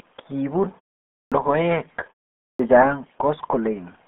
Kiipun logoek chechang' koskoling'